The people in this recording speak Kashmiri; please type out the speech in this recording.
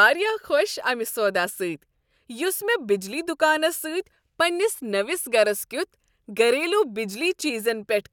واریاہ خوش امہ سودا سۭتۍ یس مےٚ بجلی دکانس سۭتۍ پننس نٔوس گرس کیُتھ گھریلو بجلی چیزن پیٹھ